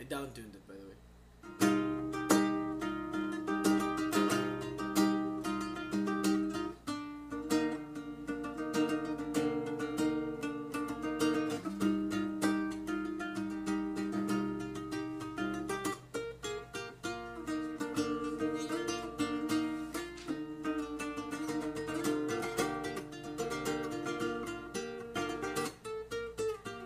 I down tuned it, by the way.